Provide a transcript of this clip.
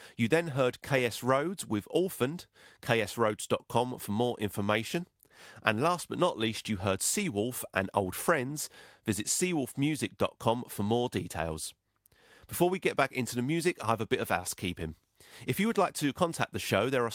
You then heard KS Rhodes with Orphaned, ksrhodes.com for more information. And last but not least, you heard Sea Wolf and Old Friends. Visit seawolfmusic.com for more details. Before we get back into the music, I have a bit of housekeeping. If you would like to contact the show, there are